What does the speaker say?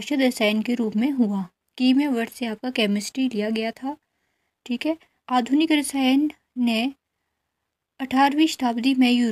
औषध रसायन के रूप में हुआ कीमिया वर्ड से आपका केमिस्ट्री लिया गया था ठीक है आधुनिक रसायन ने अठारहवीं शताब्दी में